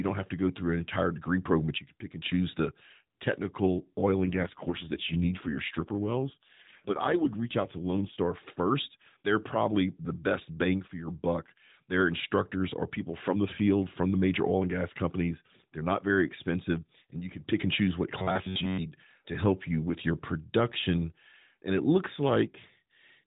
don't have to go through an entire degree program, but you can pick and choose the technical oil and gas courses that you need for your stripper wells. But I would reach out to Lone Star first. They're probably the best bang for your buck. Their instructors are people from the field, from the major oil and gas companies. They're not very expensive, and you can pick and choose what classes you need to help you with your production. And it looks like